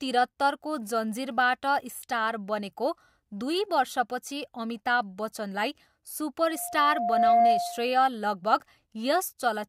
तिरत्तरको जन्जिरबाट स्टार बनेको दुई वर्षपछि अमिताभ बच्चनलाई सुपरस्टार बनाउने श्रेय लगभग यस